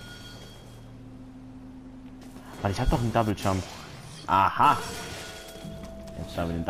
Warte, ich habe doch einen Double Jump. Aha. Jetzt, da wir den